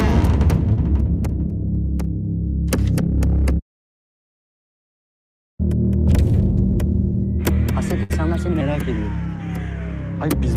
Hasret insanlar seni merak ediyor. Hayır